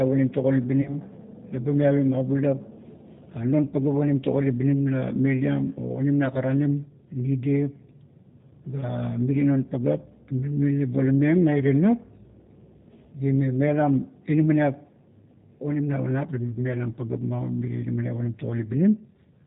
onim togo labinim, leba miavim abulap, mon pagap onim togo labinim la meliam o, onim na karanim, nidep ga mirie non pagap. Mumio nebolameng na irie nap, ga ime mialm inaminiap onim navanap leba mialam pagap maun mirie inaminiap onim togo labinim,